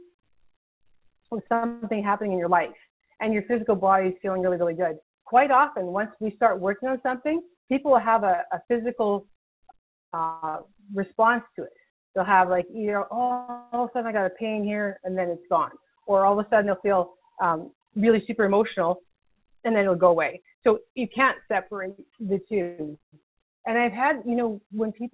with something happening in your life and your physical body is feeling really really good quite often once we start working on something people will have a, a physical uh, response to it they'll have like either oh all of a sudden i got a pain here and then it's gone or all of a sudden they'll feel um, really super emotional and then it'll go away. So you can't separate the two. And I've had, you know, when people